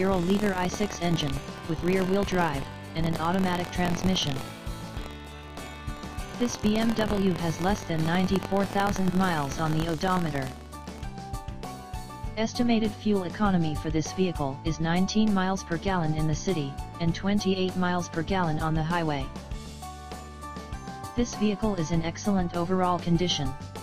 i6 engine, with rear-wheel drive, and an automatic transmission. This BMW has less than 94,000 miles on the odometer. Estimated fuel economy for this vehicle is 19 miles per gallon in the city, and 28 miles per gallon on the highway this vehicle is in excellent overall condition.